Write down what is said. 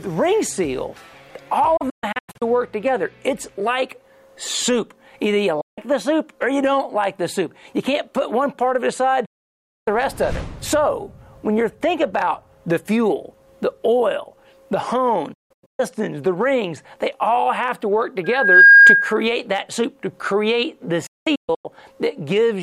ring seal, all of them have to work together. It's like soup. Either you like the soup or you don't like the soup. You can't put one part of it aside the rest of it. So, when you think about the fuel, the oil, the hone, the pistons, the rings, they all have to work together to create that soup, to create the seal that gives